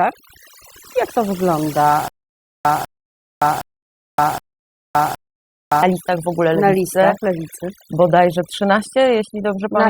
Jak to wygląda na listach w ogóle lewicy. Na listach lewicy. Bodajże 13, jeśli dobrze na